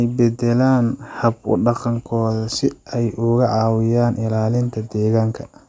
beddelaan hab-dhaqankooda si ay uga caawiyaan ilaalinta deegaanka.